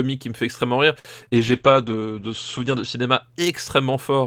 comique qui me fait extrêmement rire, et j'ai pas de, de souvenir de cinéma extrêmement fort